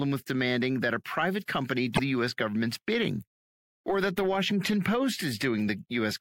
with demanding that a private company do the U.S. government's bidding, or that the Washington Post is doing the U.S.